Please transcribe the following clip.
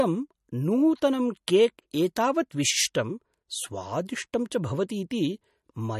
नूतनं केक् एतावत् विशिष्टं, स्वादिष्टं च भवतीति